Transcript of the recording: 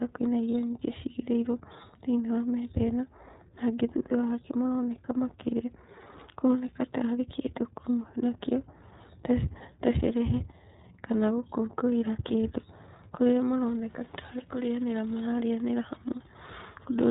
kwĩna irio nyingĩ cigĩrĩirwo thĩinĩ wa metha ĩno, nangĩ thutha wake maroneka makĩrĩa, kũroneka tarĩ kĩndũ kuuma nakĩo, ta cerehe, kana gũkũngũĩra kĩndũ, kũrĩa maroneka tarĩ kũrĩanĩra mararĩanĩra hamwe, ũndũ